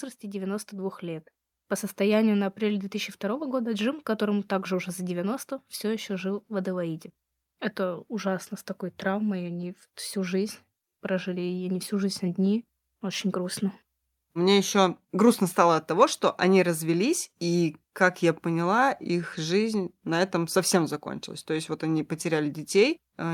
возрасте 92 лет. По состоянию на апрель 2002 года Джим, которому также уже за 90, все еще жил в Аделаиде. Это ужасно с такой травмой, они всю жизнь прожили, и они всю жизнь одни. Очень грустно. Мне еще грустно стало от того, что они развелись, и, как я поняла, их жизнь на этом совсем закончилась. То есть вот они потеряли детей, э,